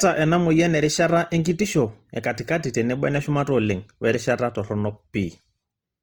ena moyian erishata enkitisho, ekatikati tenebo eneshumata oleng' werishata toronok pii.